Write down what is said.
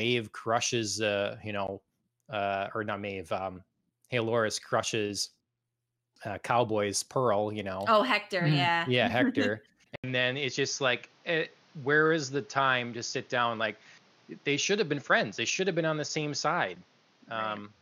Maeve crushes, uh, you know, uh, or not Maeve, um, Halores crushes uh, Cowboy's Pearl, you know. Oh, Hector, mm-hmm. yeah. yeah, Hector. and then it's just like, it, eh, where is the time to sit down? Like, they should have been friends. They should have been on the same side. Right. Um,